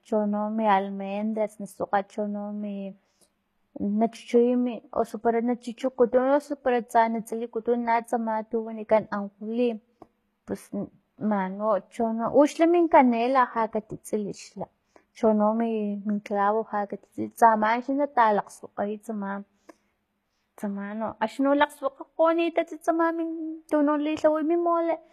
chono mi almendras na suakgay chono mi na chuchuy mi osu para na chuchukutun osu tsa na tsilikutuna tsama tu wnaikan ankulim pus man u chono uxla min canela ja katitsilixla, unoxa mim clavo ja katitsilixla tsamanixa natalakgsuakgaya tsama- tsama no axni no nalakgsuakgakgonitats tuno lilhaway mi mole